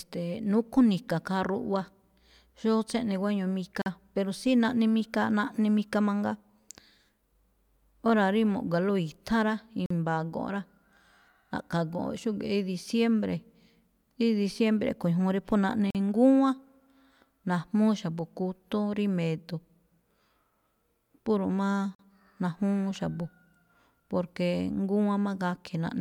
e̱ste̱e̱, núkhó ni̱ka̱ khaa ruꞌwa, xóó tséꞌne guéño mika, pero sí naꞌne mikaa, naꞌne mika mangaa. Ora̱ rí mu̱ꞌgua̱ló i̱tha̱án rá, i̱mba̱a̱ go̱nꞌ rá, na̱ꞌkha̱ go̱nꞌ xúge̱ꞌ rí diciembre, rí diciembre ꞌkhue̱ juun rí phú naꞌne ngúwán. najmúú xa̱bo̱ kutóon rí me̱do̱, puro má najúwúún xa̱bo̱, porque ngúwán má gakhe̱ naꞌne